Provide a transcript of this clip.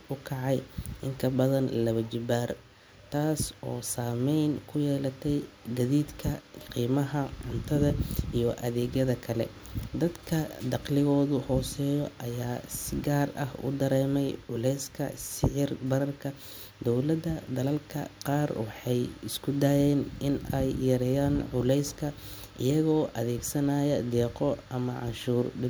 u kacay in ka badan laba jibbaar, taas oo saamayn ku yeelatay gaadiidka, qiimaha cuntada, iyo adeegyada kale. Dadka dakhligoodu hooseeyo ayaa si gaar ah u dareemay culeyska sicir-bararka. Dowladda dalalka qaar waxay isku dayeen in ay yareeyaan culayska iyagoo adeegsanaya deeqo ama canshuur-dhimis,